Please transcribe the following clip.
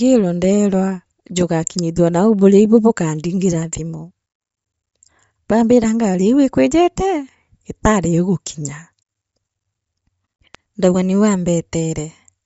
rwe ndeerwa juga kinyithua nau buri ibui bukandingira thimu. Baambira ngari iikwijite itaari igukinya, ndauga niu ambeetere,